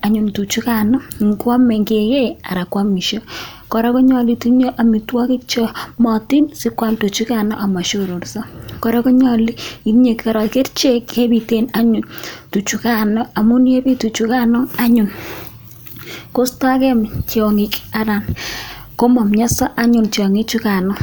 anyun tuguchukano kikei anan kwamishot, nyolu itinye amitwokik che yomotin sikwam tugchukan ama sororsio. Kora, konyolu itinye kora kerichek chepiten tuchukano amun ngipitechukano anyun koisto tiongik anan komamianso tuchukano